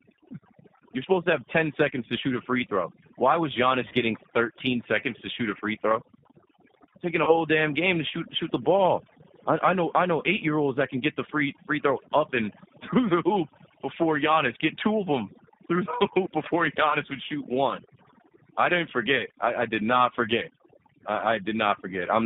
You're supposed to have 10 seconds to shoot a free throw. Why was Giannis getting 13 seconds to shoot a free throw? Taking a whole damn game to shoot shoot the ball. I, I know I know eight year olds that can get the free free throw up and through the hoop before Giannis. Get two of them through the hoop before Giannis would shoot one. I didn't forget. I, I did not forget. I, I, did not forget. I'm